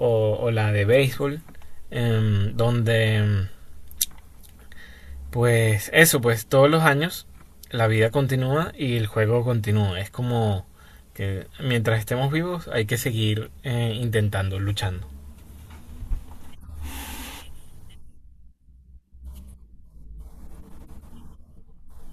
o, o la de béisbol, em, donde em, Pues eso, pues todos los años la vida continúa y el juego continúa. Es como que mientras estemos vivos hay que seguir eh, intentando, luchando.